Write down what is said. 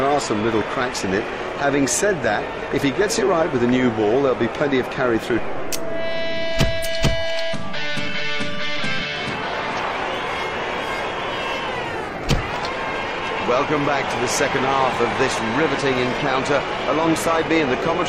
are some little cracks in it. Having said that, if he gets it right with a new ball, there'll be plenty of carry through. Welcome back to the second half of this riveting encounter. Alongside me in the commentary